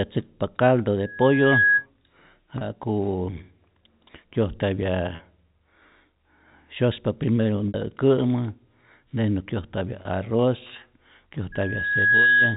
preparatzäkpa caldo de pollo, ja'ku kyojtapya syospa primero nä'kä'mä, tejenä kyojtapya arroz, kyojtapya cebolla,